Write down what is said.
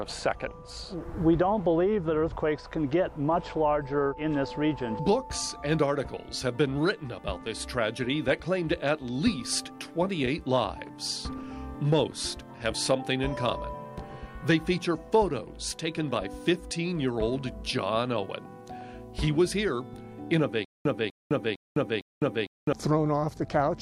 of seconds. We don't believe that earthquakes can get much larger in this region. Books and articles have been written about this tragedy that claimed at least 28 lives. Most have something in common. They feature photos taken by 15 year old John Owen. He was here in a thrown off the couch